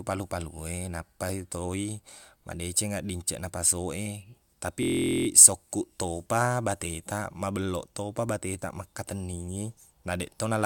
palu-palu e nappai to i madeceng addinceqna pasok e tapiq sokkuq topa batetaq mabelloq topa batetaq makketenningi nadeq to